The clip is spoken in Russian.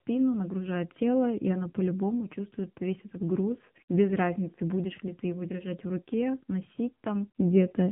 спину, нагружает тело, и оно по-любому чувствует весь этот груз, без разницы, будешь ли ты его держать в руке, носить там где-то